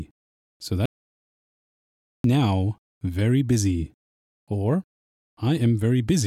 So that now very busy or I am very busy